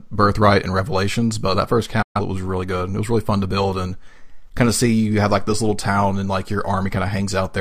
Birthright and Revelations, but that first castle it was really good. And it was really fun to build and kind of see you have like this little town and like your army kind of hangs out there